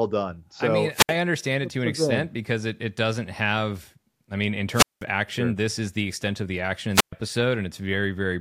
done. So, I mean, understand it to an extent good. because it, it doesn't have I mean, in terms action, sure. this is the extent of the action in episode, and it's very, very